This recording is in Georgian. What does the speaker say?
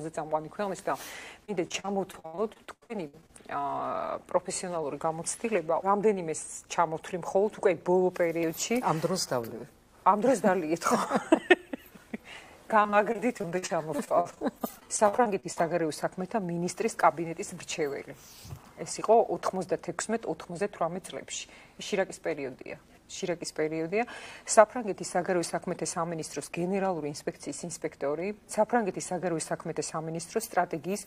წამყვანი ქვეყნის და მინდა ჩამოთვალოთ თქვენი ა პროფესიონალური გამოცდილება. რამდენიმე ჩამოთვლი მხოლოდ უკვე ბოლო პერიოდში. ამ დროს დავლივი. ამ დროს დავლიეთ ხო? გამაგრდით უნდა ჩამოვთვალო. საფრანგეთის საგარეო საქმეთა მინისტრის კაბინეტის მრჩეველი. ეს იყო 96-98 წლებში. შირაკის პერიოდია. შირაკის პერიოდია. საფრანგეთის საგარეო საქმეთა სამინისტროს გენერალური ინსპექციის ინსპექტორი, საფრანგეთის საგარეო საქმეთა სამინისტროს სტრატეგიის